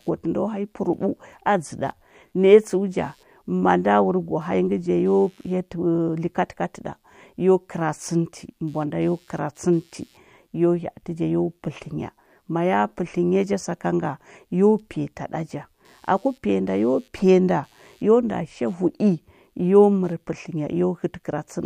kwatə ndo hanyi puruɓəu, a dzə ɗa. Naya tsəu ja, ma nda wur go hanyi ngə ja yo həya tə likatəkatə ɗa yo kəratsənti. Mbwa nda yo kəratsənti, yo hya atə ja, yo pətlənya. Ma ya pətlənya ja aka nga, yo piyata ɗa ja. Aku piya nda yo piya nda, yo nda sha vu i, yo mər pətlənya. Yo həti kəratsən